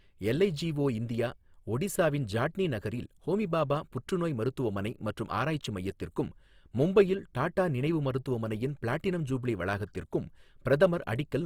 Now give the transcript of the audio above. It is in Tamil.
எல்ஐஜிஓ இந்தியா, ஒடிசாவின் ஜாட்னி நகரில் ஹோமிபாபா புற்றுநோய் மருத்துவமனை மற்றும் ஆராய்ச்சி மையத்திற்கும், மும்பையில் டாடா நினைவு மருத்துவமனையின் பிளாட்டினம் ஜூப்ளி வளாகத்திற்கும் பிரதமர் அடிக்கல்